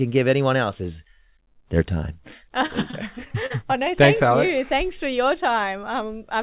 can give anyone else is their time. oh no, thank thanks, you. Alex. Thanks for your time. Um, I've